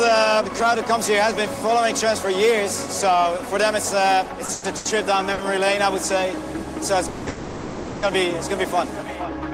the, the crowd that comes here has been following trance for years. So for them, it's, uh, it's a trip down memory lane, I would say. So it's going to be, it's going to be fun.